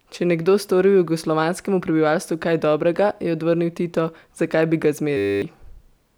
Če je nekdo storil jugoslovanskemu prebivalstvu kaj dobrega, je odvrnil Tito, zakaj bi ga zmerjali?